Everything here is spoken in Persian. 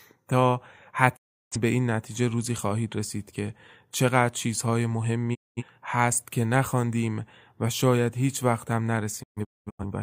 تا حتما به این نتیجه روزی خواهید رسید که چقدر چیزهای مهمی هست که نخواندیم و شاید هیچ وقت هم نرسیم که بخوانیم و